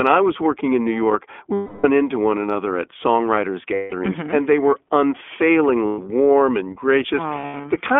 I was working in New York, we run into one another at songwriters' gatherings, mm-hmm. and they were unfailingly warm and gracious. Aww. The kind